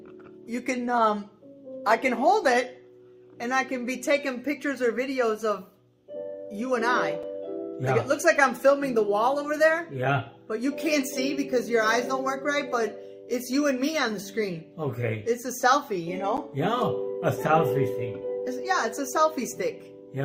you can um, I can hold it, and I can be taking pictures or videos of you and I. Yeah. Like it looks like I'm filming the wall over there. Yeah. But you can't see because your eyes don't work right, but it's you and me on the screen. Okay. It's a selfie, you know? Yeah, a selfie thing. It's, yeah, it's a selfie stick.